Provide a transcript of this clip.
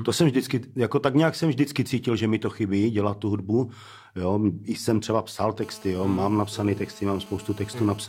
To jsem vždycky, jako tak nějak jsem vždycky cítil, že mi to chybí, dělat tu hudbu. Jo, jsem třeba psal texty, jo, hmm. mám napsané texty, mám spoustu textů hmm.